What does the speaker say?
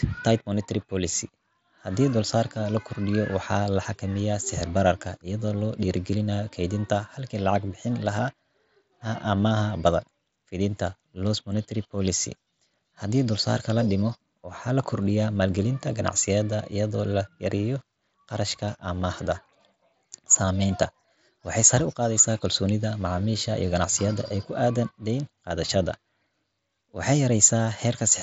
hadii dalsarka lakordiyo waxaa lacag ximiya sixir bararka iyaada oo lakirdiya kedinta halka lacag bixinta warta nawaada la kariyo qarashka waxee sare uqada macamisa deen qadashaada waxee yareysa herka sixir